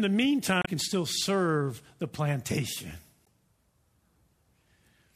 the meantime, can still serve the plantation.